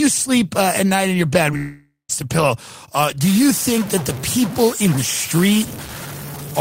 you sleep uh, at night in your bed, when hits the pillow, uh, do you think that the people in the street are